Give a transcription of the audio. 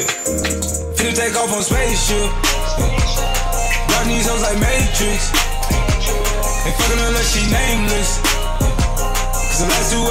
Finna take off on spaceship. Dodging these hoes like Matrix. Ain't fucking unless she nameless. Cause the last two